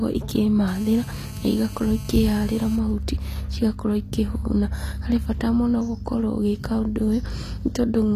ikĩmathĩra na igakorwo ikĩharĩra mahuti, cigakorwo ikĩhũna. Harĩ bata mũno gũkorwo ũgĩka ũndũ ũyũ, nĩ tondũ